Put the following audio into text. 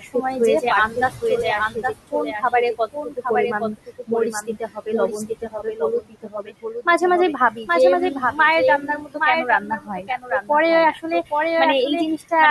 সময় যে পারফেক্ট হয়ে যায় আন্দাজ চলে আসে যে কোন খাবারে কতটুকু পরিমাণ মরিচ দিতে হবে লবণ দিতে হবে হলুদ দিতে হবে মাঝে মাঝে ভাবি যে উম, মায়ের রান্নার মতো কেন রান্না হয় না তো পরে আসলে মানে এই জিনিসটা